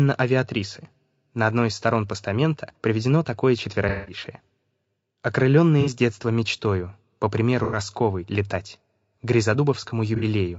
авиатрисы. На одной из сторон постамента приведено такое четверостишее. «Окрыленные с детства мечтою, по примеру Росковой, летать, Грязодубовскому юбилею,